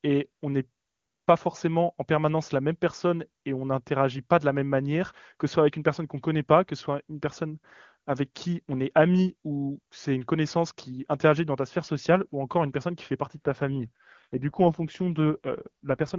et on n'est pas forcément en permanence la même personne et on n'interagit pas de la même manière, que ce soit avec une personne qu'on ne connaît pas, que ce soit une personne avec qui on est ami ou c'est une connaissance qui interagit dans ta sphère sociale ou encore une personne qui fait partie de ta famille. Et du coup, en fonction de euh, la personne